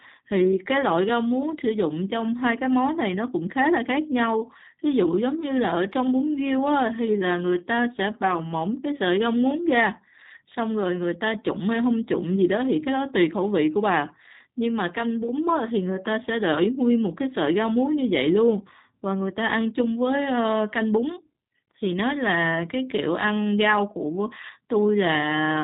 Thì cái loại rau muống sử dụng trong hai cái món này nó cũng khá là khác nhau. Ví dụ giống như là ở trong bún riêu á, thì là người ta sẽ bào mỏng cái sợi rau muống ra. Xong rồi người ta trụng hay không trụng gì đó thì cái đó tùy khẩu vị của bà. Nhưng mà canh bún á, thì người ta sẽ để nguyên một cái sợi rau muống như vậy luôn. Và người ta ăn chung với ờ, canh bún thì nó là cái kiểu ăn rau của tôi là